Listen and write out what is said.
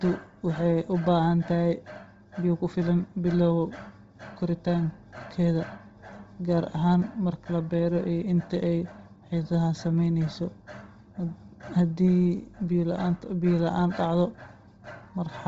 inay hesho nafaqooyin muhiim ah oo ku milmay biyaha, sida fosfooraska, iyo potassiumka, kuwaas